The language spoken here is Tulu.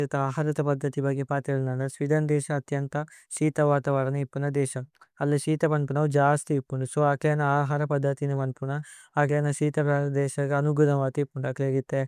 അഥ്ജന്ത സിതവതവരന ഇപ്പുന। ദേസമ് അല്ല സിതവരന ജസ്തി ഇപ്പുന സോ അക്ലേജന। അഹര പദ്ദതിന ഇപ്പുന അക്ലേജന। സിതവരന ദേസഗ അനുഗുന വതി ഇപ്പുന അക്ലേജഗിത്തേ।